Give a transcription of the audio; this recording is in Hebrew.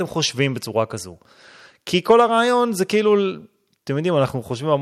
חושבים בצורה כזו? כי כל הרעיון זה כאילו, אתם יודעים, אנחנו חושבים